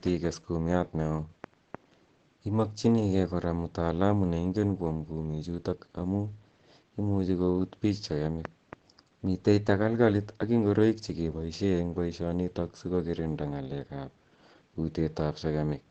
ikes kumiat ne oo, imokchinikei kora mtaalamu neingen kwom kumichuto amu, imuchi kout piich segemik, mitei takalkalit ak ingoroik che keboisie eng boisionito si kokirinda ngalekab utetab segemik.